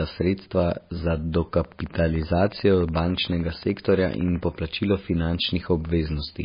sredstva za dokapitalizacijo bančnega sektorja in poplačilo finančnih obveznosti.